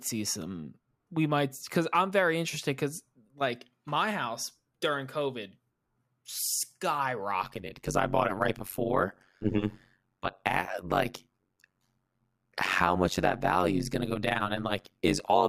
see some we might because i'm very interested because like my house during covid skyrocketed because i bought it right before mm-hmm. but at like how much of that value is going to go down and like is all